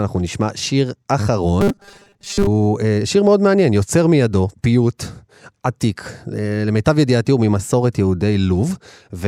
אנחנו נשמע שיר אחרון, שהוא אה, שיר מאוד מעניין, יוצר מידו, פיוט. עתיק. אה, למיטב ידיעתי הוא ממסורת יהודי לוב,